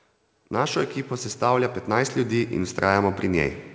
Našo ekipo sestavlja petnajst ljudi in vztrajamo pri njej.